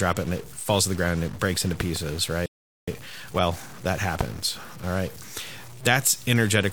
drop it and it falls to the ground and it breaks into pieces, right? Well, that happens. All right. That's energetically